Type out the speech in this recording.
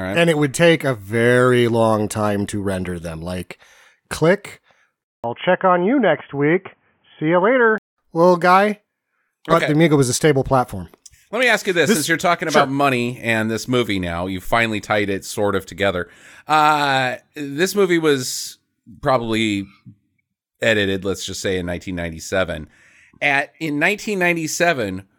right. And it would take a very long time to render them. Like, click, I'll check on you next week. See you later, little guy. But okay. the Amiga was a stable platform. Let me ask you this, this since you're talking about sure. money and this movie now, you finally tied it sort of together. Uh, this movie was probably edited, let's just say, in 1997. At in 1997,